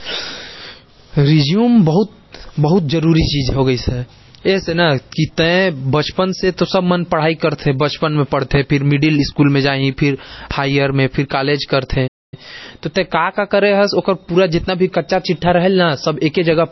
विवरण म तोके अपन पूरा जानकारी देना पढ़ी। तै कहा के हस, केतना पढ़े हस, कहा काम करे हस अउ तोर मा बाप कोन हवे, तै कब